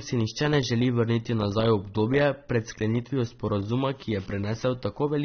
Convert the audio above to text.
si nihče ne želi vrniti nazaj v obdobje pred sklenitvijo sporazuma, ki je prinesel tako